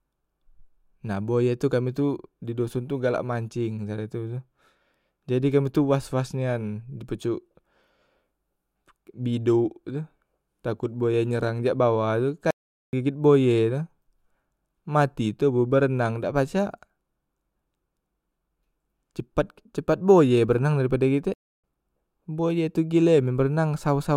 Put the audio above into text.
nah boye tu kami tu di doson tu galak manceng cerek tu tu, jadi kami tu was- was nian di pucok bidok tu takot boye nyerang jak bawah tu katek digeget boye e tu, mati toboh berenang dak pacak, cepat cepat boye berenang daripada kitek, boye tu gilek men berenang saw saw